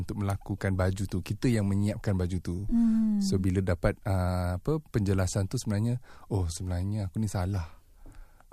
untuk melakukan baju tu kita yang menyiapkan baju tu hmm. so bila dapat uh, apa penjelasan tu sebenarnya oh sebenarnya aku ni salah